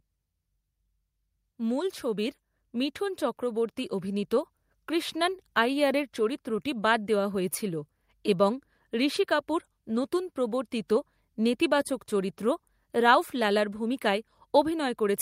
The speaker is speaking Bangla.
মূল ছবির মিঠুন চক্রবর্তী অভিনীত কৃষ্ণন আইয়ারের চরিত্রটি বাদ দেওয়া হয়েছিল এবং ঋষি কাপুর নতুন প্রবর্তিত নেতিবাচক চরিত্র রউফ লালার ভূমিকায় অভিনয়